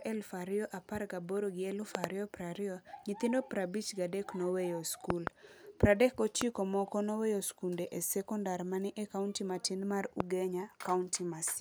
elf ario apar gaboro gi eluf ario prario nyithindo prabich gadek noweyo skul. Pradek gochiko moko nowyo skunde sekondar mani ei kaunti matin mar Ugenya, kaunti ma